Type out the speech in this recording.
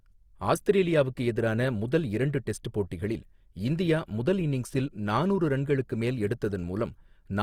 ஆஸ்திரேலியாவுக்கு எதிரான முதல் இரண்டு டெஸ்ட் போட்டிகளில் இந்தியா முதல் இன்னிங்ஸில் நானூறு ரன்களுக்கு மேல் எடுத்ததன் மூலம்